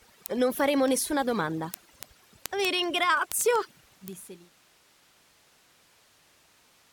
Non faremo nessuna domanda. Vi ringrazio, disse Lydia, perché se lo fate, di certo vi